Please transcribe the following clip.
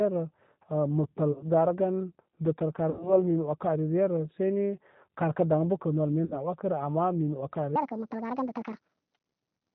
rerə məkpəl garəgan dotər kal mi mi wəkə ari rerə gey sai ni kal kə daŋ bəkə nol mini da wəkərə ama mimi wəkə ayrerəkə məkpal garəgan dotər kaw.